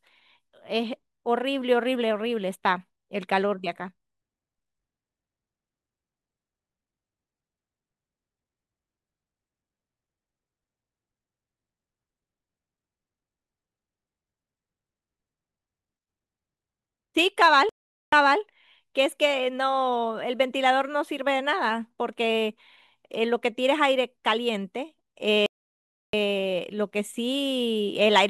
Es horrible, horrible, horrible está el calor de acá. Sí, cabal, cabal, que es que no, el ventilador no sirve de nada, porque eh, lo que tira es aire caliente, eh, que, lo que sí, el aire